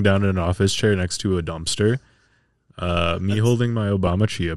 down in an office chair next to a dumpster. Uh, me that's, holding my Obama chia